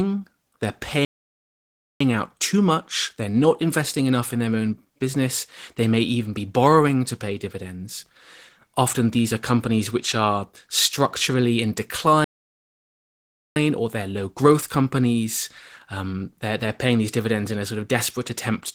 they're paying out too much. They're not investing enough in their own business. They may even be borrowing to pay dividends. Often these are companies which are structurally in decline or they're low growth companies. Um, they're, they're paying these dividends in a sort of desperate attempt